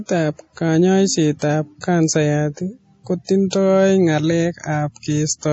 ap kanyaiset ap kansayat kotindoi ng'alek ap